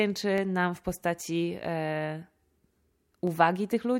odwdzięczy nam w postaci e, uwagi tych